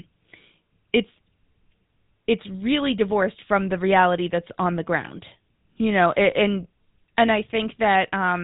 it's it's really divorced from the reality that's on the ground. You know, and and I think that um